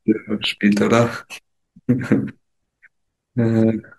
die ihr gespielt, oder? Äh,